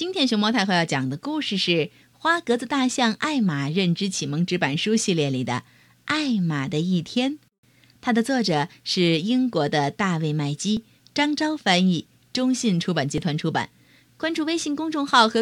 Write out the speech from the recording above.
今天熊猫太后要讲的故事是《花格子大象艾玛认知启蒙纸板书》系列里的《艾玛的一天》，它的作者是英国的大卫麦基，张昭翻译，中信出版集团出版。关注微信公众号和